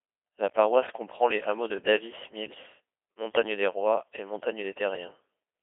La paroisse comprend les hameaux de Davis Mills, Montagne-des-Roy et Montagne-des-Therrien.